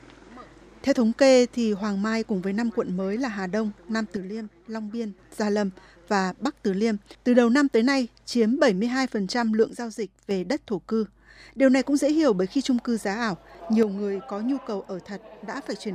Theo thống kê thì Hoàng Mai cùng với năm quận mới là Hà Đông, Nam Từ Liêm, Long Biên, Gia Lâm và Bắc Từ Liêm từ đầu năm tới nay chiếm 72% lượng giao dịch về đất thổ cư. Điều này cũng dễ hiểu bởi khi chung cư giá ảo, nhiều người có nhu cầu ở thật đã phải chuyển